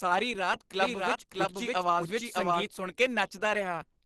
ਸਾਰੀ ਰਾਤ ਕਲੱਬ ਵਿੱਚ ਉੱਚੀ ਆਵਾਜ਼ ਵਿੱਚ ਸੰਗੀਤ ਸੁਣ ਕੇ ਨੱਚਦਾ ਰਿਹਾ।